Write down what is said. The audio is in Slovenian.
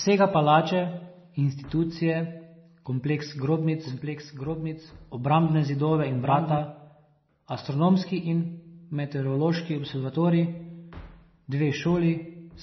Obsega palače, institucije, kompleks grobnic, obrambne zidove in vrata, astronomski in meteorološki observatorij, dve šoli,